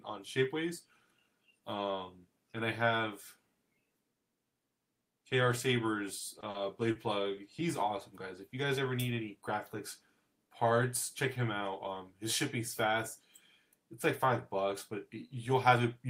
on Shapeways, um, and I have KR Sabers uh, Blade Plug. He's awesome, guys. If you guys ever need any Graflex parts, check him out. Um, his shipping's fast. It's like five bucks, but you'll have it